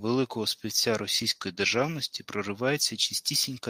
«великого співця» російської державності, проривається чистісінька